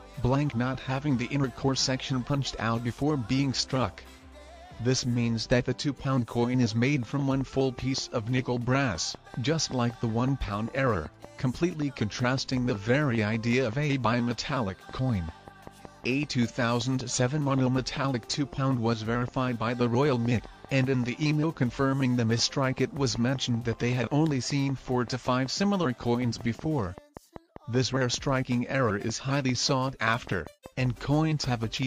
blank not having the inner core section punched out before being struck. This means that the 2 pound coin is made from one full piece of nickel brass, just like the 1 pound error, completely contrasting the very idea of a bimetallic coin. A 2007 monometallic 2 pound was verified by the Royal Mint and in the email confirming the misstrike, it was mentioned that they had only seen four to five similar coins before. This rare striking error is highly sought after, and coins have achieved